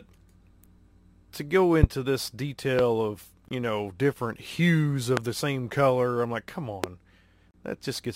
to go into this detail of you know different hues of the same color, I'm like, come on, that just gets